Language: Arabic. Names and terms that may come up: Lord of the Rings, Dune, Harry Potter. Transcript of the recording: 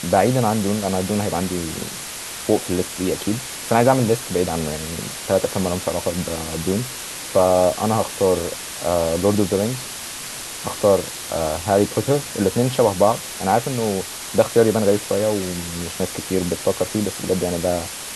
بعيدا عن دون انا دون هيبقى عندي فوق في الليست دي اكيد بس انا عايز اعمل ليست بعيد عنه يعني ثلاث افلام ما لهمش علاقه بدون فانا هختار لورد اوف ذا رينجز هختار آه، هاري بوتر والاتنين شبه بعض انا عارف انه ده اختيار يبان غريب شوية ومش ناس كتير بتفكر فيه بس بجد يعني ده